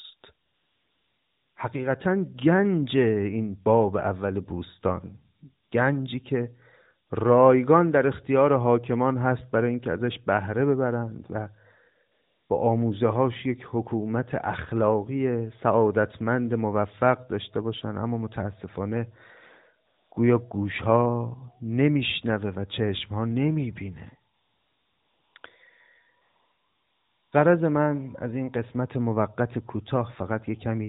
حقیقتا گنج این باب اول بوستان گنجی که رایگان در اختیار حاکمان هست برای اینکه ازش بهره ببرند و با هاش یک حکومت اخلاقی سعادتمند موفق داشته باشند اما متاسفانه گویا گوشها نمیشنوه و چشمها نمیبینه قرض من از این قسمت موقت کوتاه فقط یه کمی